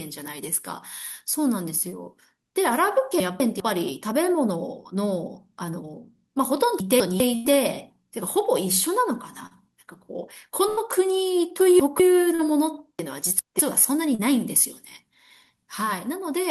じゃないですか。そうなんですよ。で、アラブ圏ってやっぱり食べ物の、あの、まあほとんど似ていて、てかほぼ一緒なのかな。なんかこう、この国特有のものってのは実はそんなにないんですよね。はい。なの